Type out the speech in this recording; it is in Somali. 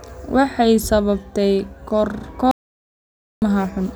Waxay sababtaa kororka caleemaha xun.